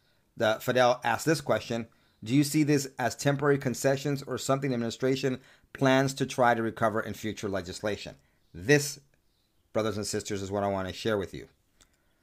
the Fadel asked this question: Do you see this as temporary concessions or something the administration plans to try to recover in future legislation? This, brothers and sisters, is what I want to share with you.